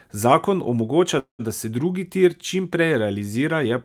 Zakon omogoča, da se drugi tir čim prej realizira, je